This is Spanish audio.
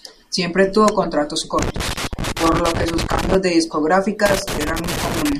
Siempre tuvo contratos cortos, por lo que sus cambios de discográficas eran muy comunes.